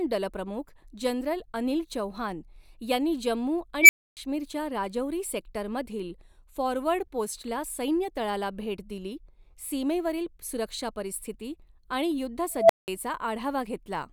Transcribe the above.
दलप्रमुख general Anil Chauhan यांनी जम्मू आणि काश्मीरच्या राजौरी सेक्टरमधील फॉरवर्ड पोस्टला सैन्य तळाला भेट दिली, सीमेवरील सुरक्षा परिस्थिती आणि युद्धसज्जतेचा आढावा घेतला